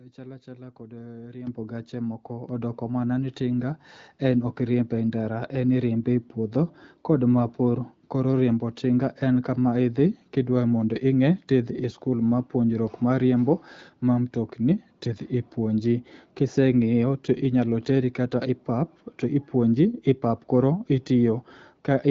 chalachala kod riembo gache moko odokomanani tinga en okriembe e ndara en iriembe e puodho kodmapur koro riembo tinga en kama idhi kidwamond ing'e tidhi e skul mar puonjruok mar riembo ma mtokni tidhi ipuonji. kiseng'eyo toinyaloteri kata e pap toipuonji e pap koro itiyo ka